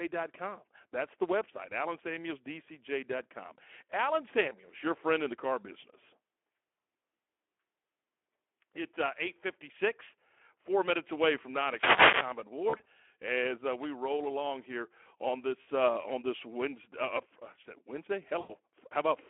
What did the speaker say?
That's the website, AllenSamuelsDCJ.com. Allen Samuels, your friend in the car business. It's uh, 856, four minutes away from 9 o'clock. Tom and Ward as uh, we roll along here on this uh, on this Wednesday. Uh, uh Wednesday. Hello. How about